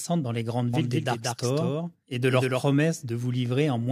récente dans les grandes villes des dark stores et de leurs promesses de vous livrer en moins